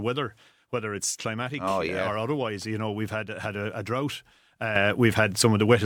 weather, whether it's climatic oh, or otherwise, you know, we've had had a, a drought uh, we've had some of the wettest